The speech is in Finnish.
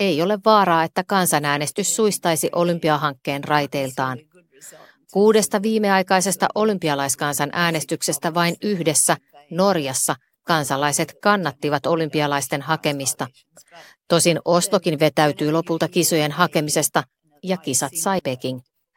ei ole vaaraa, että kansanäänestys suistaisi olympiahankkeen raiteiltaan. Kuudesta viimeaikaisesta olympialaiskansan äänestyksestä vain yhdessä, Norjassa – kansalaiset kannattivat olympialaisten hakemista. Tosin Ostokin vetäytyi lopulta kisojen hakemisesta ja kisat sai Peking.